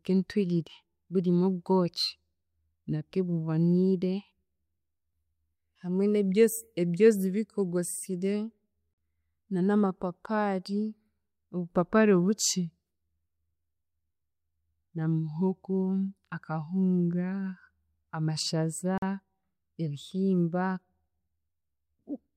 bw'enturire burimu obwoki nabwe buboniire hamwe n'ebyosi ebyozi bikogosire na n'amapapaari, obupapaari obukye na muhogo, akahunga, amashaza, ebihimba,